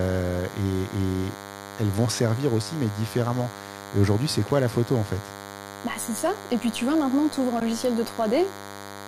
et elles vont servir aussi, mais différemment. Et aujourd'hui, c'est quoi la photo en fait bah c'est ça. Et puis tu vois, maintenant, tu ouvres un logiciel de 3D,